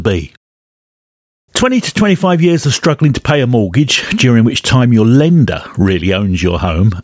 be? 20 to 25 years of struggling to pay a mortgage, during which time your lender really owns your home